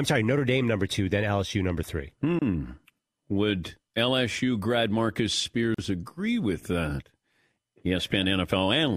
sorry, Notre Dame number two, then LSU number three. Hmm. Would LSU grad Marcus Spears agree with that? ESPN NFL analyst